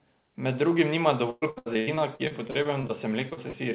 Med drugim nima dovolj kazeina, ki je potreben, da se mleko sesiri.